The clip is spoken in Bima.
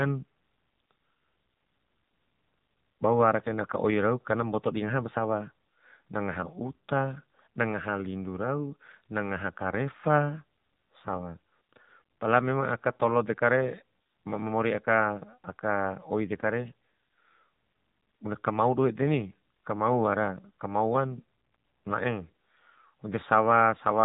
kan bau wara kain aka oi rau karena mboto di ngaha ba sawa, na ngaha uta, na ngaha lindu rau, na ngaha karefa, sawa. Pala memang aka tolo dekare ma- ma'mori aka- aka oi dekare bune kamau doho edeni, kamau wara kamau kan na'e, de sawa,